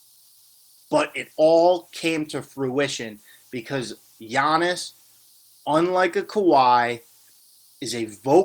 But it all came to fruition because Giannis, unlike a Kawhi, is a